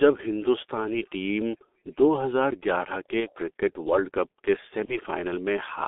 جب ہندوستانی ٹیم دو ہزار گیارہ کے کرکٹ ورلڈ کپ کے سیمی فائنل میں